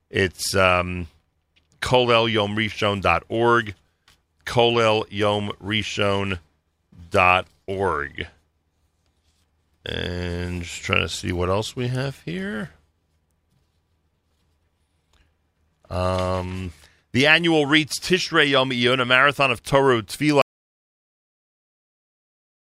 it's um, kolelyomrishon.org, yomreshon.org, And just trying to see what else we have here. Um, the annual RIETS Tishrei Yom Iyun, a marathon of Torah Tefillah,